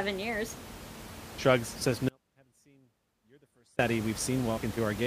years. Shrugs says, "Nope, Seti we've seen walking through our